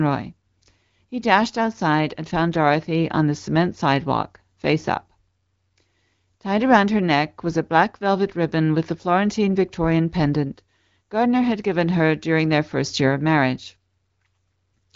Conroy. He dashed outside and found Dorothy on the cement sidewalk, face up. Tied around her neck was a black velvet ribbon with the Florentine Victorian pendant Gardner had given her during their first year of marriage.